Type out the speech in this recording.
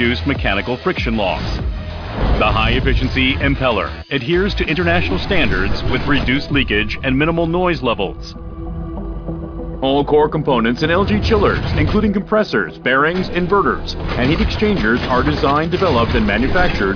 reduced mechanical friction loss. The high-efficiency impeller adheres to international standards with reduced leakage and minimal noise levels. All core components in LG chillers, including compressors, bearings, inverters, and heat exchangers are designed, developed, and manufactured